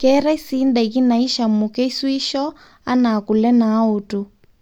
keetae sii ndaiki naishamu keisuisho anaa kule naoto